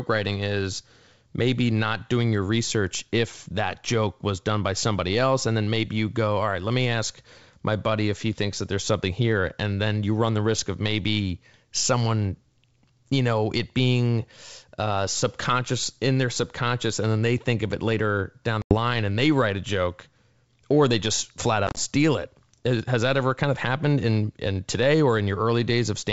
writing is maybe not doing your research if that joke was done by somebody else and then maybe you go all right let me ask my buddy if he thinks that there's something here. And then you run the risk of maybe someone, you know, it being uh, subconscious in their subconscious. And then they think of it later down line and they write a joke or they just flat out steal it. Has that ever kind of happened in, in today or in your early days of stand